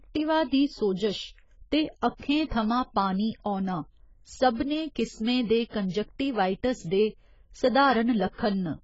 Conjunctiva दी सोजश, ते अक्खें थमां पानी औना सभनें किसमें दे कंजक्टिवाइटिस दे सधारण लक्खन न।